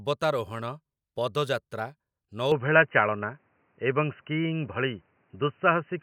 ପର୍ବତାରୋହଣ, ପଦଯାତ୍ରା, ନୌଭେଳା ଚାଳନା, ଏବଂ ସ୍କୀଇଂ ଭଳି ଦୁଃସାହସିକ